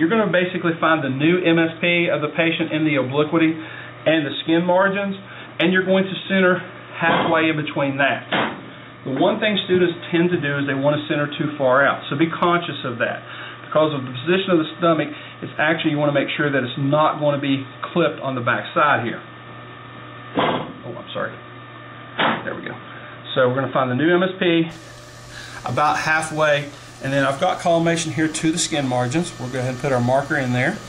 you're going to basically find the new MSP of the patient in the obliquity and the skin margins, and you're going to center halfway in between that. The one thing students tend to do is they want to center too far out, so be conscious of that. Because of the position of the stomach, it's actually you want to make sure that it's not going to be clipped on the back side here oh, I'm sorry. There we go. So we're going to find the new MSP about halfway. And then I've got collimation here to the skin margins. We'll go ahead and put our marker in there.